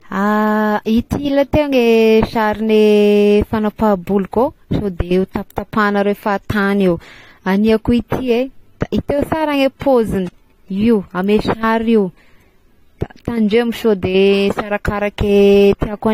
Ah ity lahateo gne sarigne fanam-pahabolo kô, sode ho tapatapahagnareo fahatagny eo, agny ako ity eh, hit- hiteo sara ny pôzigny, io ame sary io, da tandremo so de sy arakaraky le tiako